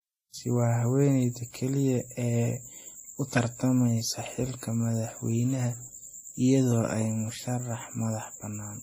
Nancy waa haweeneyda kaliya ee u tartameysa xilka madaxweynaha iyadoo ah musharax madax banaan.